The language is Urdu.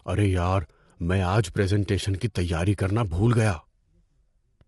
ارے یار! میں آج پریزنٹیشن کی تیاری کرنا بھول گیا۔